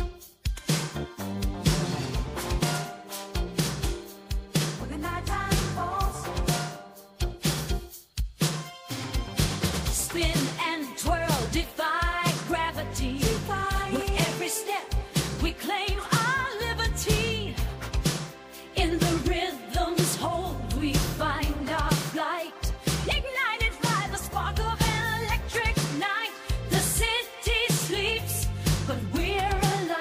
when the nighttime falls, spin.